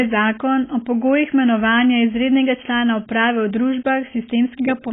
zakon o pogojih imenovanja izrednega člana uprave v družbah sistemskega